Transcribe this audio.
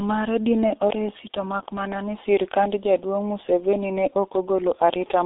mare dine oresi to mak mana ni sirkand Jaduong' Museveni ne okogolo arita